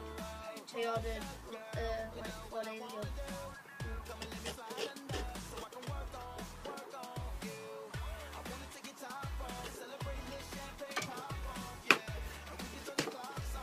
uh, like What?